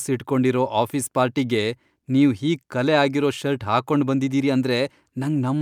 ಇಟ್ಕೊಂಡಿರೋ office ಪಾರ್ಟಿಗೆ ನೀವ್ ಹೀಗ್ ಕಲೆ ಆಗಿರೋ ಷರ್ಟ್ ಹಾಕೊಂಡ್ಬಂದಿದೀರಿ ಅಂದ್ರೆ ನಂಗ್